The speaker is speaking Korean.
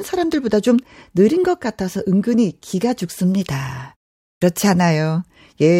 사람들보다 좀 느린 것 같아서 은근히 기가 죽습니다. 그렇지 않아요. 예,